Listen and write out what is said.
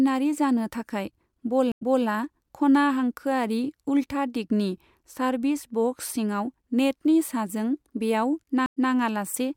आइनारि जानो थाखाय बला खनाहांखोआरि उल्था दिगनि सार्भिस बक्स सिङाव नेटनि साजों बेयाव नाङालासे